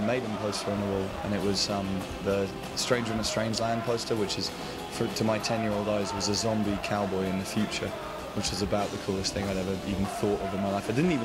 Maiden poster on the wall, and it was um, the Stranger in a Strange Land poster, which is, for, to my 10-year-old eyes, was a zombie cowboy in the future which was about the coolest thing I'd ever even thought of in my life. I didn't even